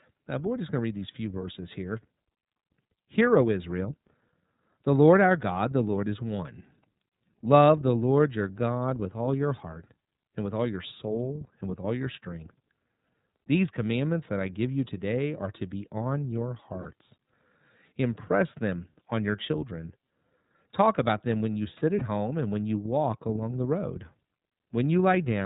but we're just going to read these few verses here. Hear, O Israel, the Lord our God, the Lord is one. Love the Lord your God with all your heart, and with all your soul, and with all your strength these commandments that I give you today are to be on your hearts. Impress them on your children. Talk about them when you sit at home and when you walk along the road, when you lie down